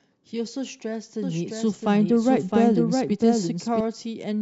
he also stressed the need to find the right balance between security and